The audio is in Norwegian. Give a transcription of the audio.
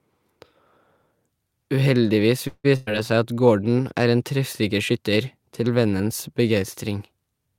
Uheldigvis viser det seg at Gordon er en treffsikker skytter, til vennens begeistring.